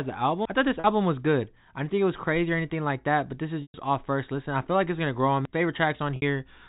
as an album, I thought this album was good. I didn't think it was crazy or anything like that, but this is just off first listen. I feel like it's gonna grow on favorite tracks on here.